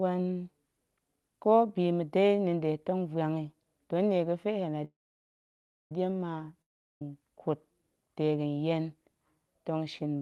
gwen ƙo bi mma̱ dei ni nɗe tong vuang yi, don nnie ga̱fe hen la ɗiem ma kut dega̱n yen, tong shin